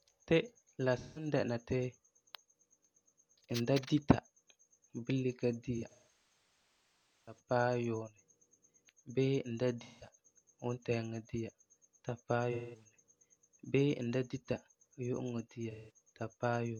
Ti la dɛna ti n da dita bulika dia, ta paɛ yuunɛ, bii n da wuntɛɛŋa dia ta paɛ bii n da dita yu'uŋɔ dia ta paɛ